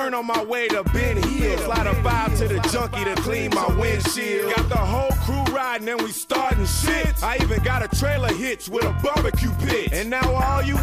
Point on my way to Ben Hill. Slide a five to the junkie to clean my windshield. Got the whole crew riding and we starting shit. I even got a trailer hitch with a barbecue pit. And now all you